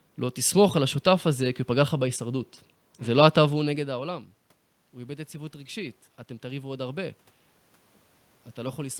לא תסמוך על השותף הזה כי הוא פגע לך בהישרדות. זה לא אתה והוא נגד העולם. הוא איבד יציבות רגשית, אתם תריבו עוד הרבה. אתה לא יכול